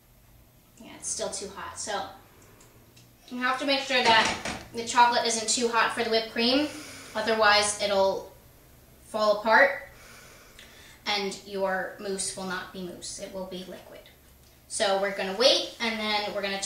Yeah, it's still too hot, so you have to make sure that the chocolate isn't too hot for the whipped cream, otherwise it'll fall apart and your mousse will not be mousse, it will be liquid. So we're going to wait and then we're going to